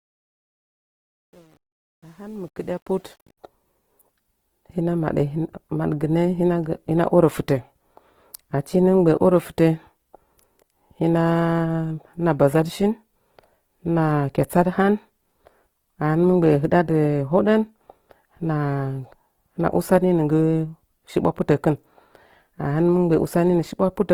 Toh a han mɨ ktɗya a put hinəa madə “htɗ-maɗgtnə hinəa orə fɨtə” achi hɨnəm gbə’ə orə fɨtə “hinəa – hɨnəa bazadɨ shin, htnəa kyatsadɨ han ahin mɨ gbə’ə hɨddɨ hodən hɨnəa usaninə nggi shiɓwa putəkɨn a htntin gbə’ə ubaninə shiɓwa